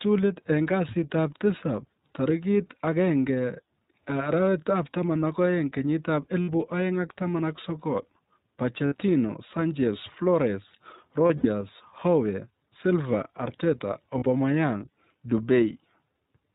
kiptulit en kasitab tisap 01/12/2019: Pochettino, Sanchez, Flores, Rodgers, Howe, Silva, Arteta, Aubameyang, Dupay